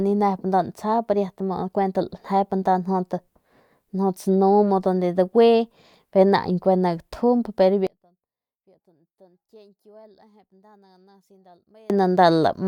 ni nep ntsjap riat nda lanje biu snu biu nda dgui y biu nkie ñkiue lejep ni nda lame nda